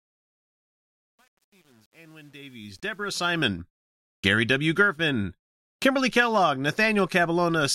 George Bisson, Michael Stevens, Anwin Davies, Deborah Simon, Gary W. Gerfin, Kimberly Kellogg, Nathaniel Cabalona,